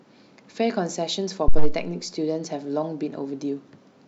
fare concessions for polytechnic students have long been overdue